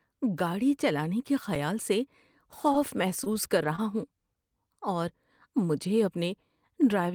گاڑی چلانے کے خیال سے خوف محسوس کر رہا ہوں، اور مجھے اپنے ڈرائیونگ